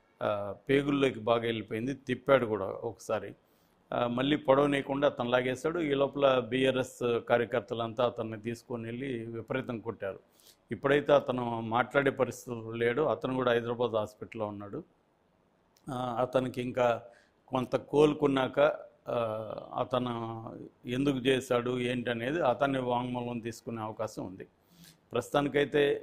పేగుల్లోకి బాగా వెళ్ళిపోయింది తిప్పాడు కూడా ఒకసారి మళ్ళీ పొడవనీయకుండా అతను లాగేశాడు ఈ లోపల బీఆర్ఎస్ కార్యకర్తలంతా అతన్ని తీసుకొని వెళ్ళి విపరీతం కొట్టారు ఇప్పుడైతే అతను మాట్లాడే పరిస్థితులు లేడు అతను కూడా హైదరాబాద్ హాస్పిటల్లో ఉన్నాడు అతనికి ఇంకా కొంత కోలుకున్నాక అతను ఎందుకు చేశాడు ఏంటనేది అతన్ని వాంగ్మూలం తీసుకునే అవకాశం ఉంది ప్రస్తుతానికైతే